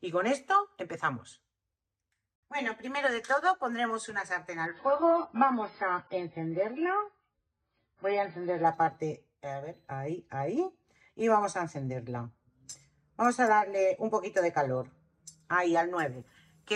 Y con esto empezamos. Bueno, primero de todo pondremos una sartén al fuego. Vamos a encenderla. Voy a encender la parte, a ver, ahí, ahí. Y vamos a encenderla. Vamos a darle un poquito de calor. Ahí, al 9. Que